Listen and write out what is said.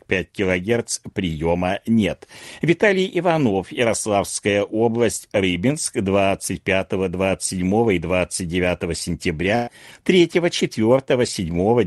кГц, приема нет. Виталий Иванов, Ярославская область, Рыбинск, 25, 27 и 29 сентября, 3, 4, 7,